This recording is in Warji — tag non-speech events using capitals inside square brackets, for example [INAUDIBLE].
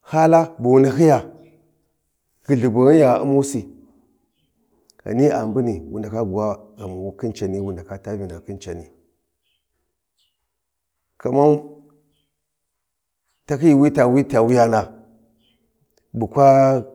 hala bu wu nahyiya ghulubughin ya ummusi ghan a mbini wu ndaka gwa ghamu khin cani wat aa vinahyi khin cani [NOISE] kaman tahyi wi wita wiyana bu kwa